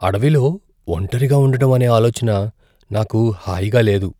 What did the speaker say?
అడవిలో ఒంటరిగా ఉండడం అనే ఆలోచన నాకు హాయిగా లేదు.